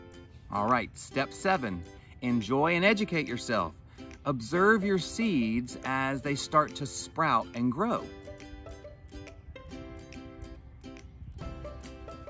All right, step seven, enjoy and educate yourself. Observe your seeds as they start to sprout and grow.